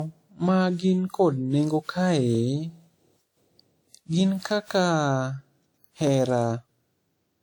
magin kod nengo kae gin kaka hera.